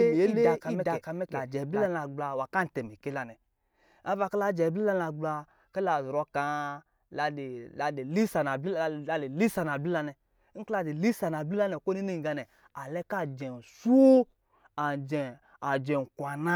miyele ida ɔka mɛ kɛ kɔ la daka uwa kɔ lanjɛ blila nagbla nwa ka temele lanɛ ava kɔ la jɛ blila nagla nwa kɔ atene ce la nɛ npisɛ kɔ la didre bɔ kɔ lajɛ blila lugba didili miyele idakɔ mɛ kɛ kɔ lajɛ blila lugba didili miyele idakɔ mɛ kɛ kɔ lajɛ blila nagbla nwa ka temele lanɛ ava kɔ lajɛ blila nagbla ka nɔ ka ladi lesa nabli la nkɔ gaa ladi lisa nebɔ ka jɛ so ajɛnkwana